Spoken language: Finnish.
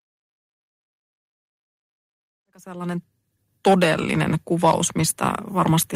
tämä on tota noin niin, aika sellainen todellinen kuvaus, mistä varmasti